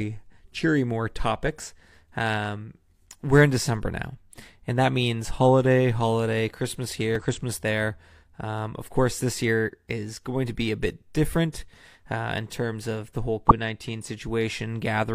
cheery more topics, um, we're in December now. And that means holiday, holiday, Christmas here, Christmas there. Um, of course, this year is going to be a bit different uh, in terms of the whole COVID 19 situation,